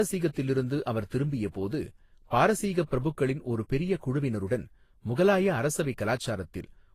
பாரசீகத்திலிருந்து அவர் திரும்பிய போது பாரசீக பிரபுக்களின் ஒரு பெரிய குழுவினருடன் முகலாய அரசவை கலாச்சாரத்தில்